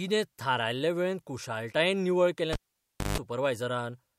कितें थारायिल्ले वेळेंत कुशळटायेन निवळ केलें सुपरवायझरान.